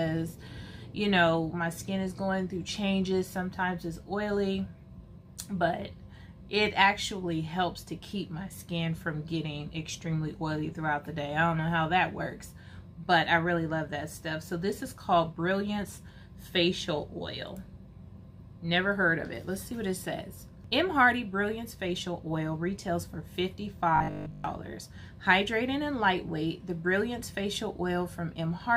because you know, my skin is going through changes. Sometimes it's oily, but it actually helps to keep my skin from getting extremely oily throughout the day. I don't know how that works, but I really love that stuff. So this is called Brilliance Facial Oil. Never heard of it. Let's see what it says. Emma Hardie Brilliance Facial Oil retails for $55. Hydrating and lightweight, the Brilliance Facial Oil from Emma